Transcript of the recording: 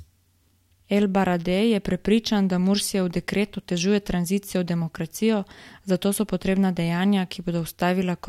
El Baradej je prepričan, da Mursijev dekret otežuje tranzicijo v demokracijo, zato so potrebna dejanja, ki bodo ustavila